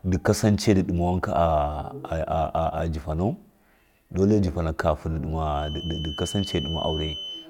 ndi kasace a a jɨfanas date dole jɨfana kafin ndimma ndika sance di ɗima aurɚ